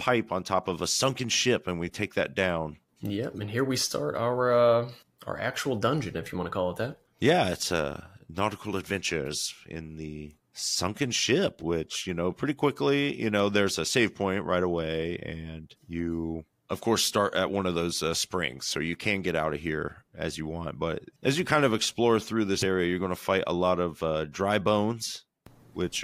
pipe on top of a sunken ship, and we take that down. Yep, and here we start our uh, our actual dungeon, if you want to call it that. Yeah, it's a nautical adventures in the sunken ship, which, you know, pretty quickly, you know, there's a save point right away. And you, of course, start at one of those uh, springs. So you can get out of here as you want. But as you kind of explore through this area, you're going to fight a lot of uh, dry bones, which